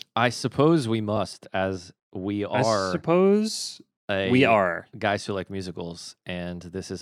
I suppose we must, as we are. I suppose we are guys who like musicals, and this is